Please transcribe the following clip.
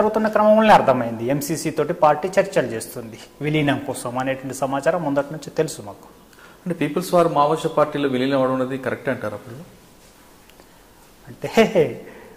జరుగుతున్న క్రమంలోనే అర్థమైంది ఎంసీసీ తోటి పార్టీ చర్చలు చేస్తుంది విలీనం కోసం అనేటువంటి సమాచారం ముందటి నుంచి తెలుసు మాకు అంటే పీపుల్స్ వారు మావోస్ట్ పార్టీలో విలీనం అవడం అనేది కరెక్ట్ అంటారు అప్పుడు అంటే